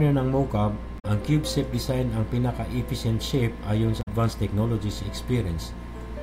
ng mocap, ang cube shape design ang pinaka-efficient shape ayon advanced technologies experience.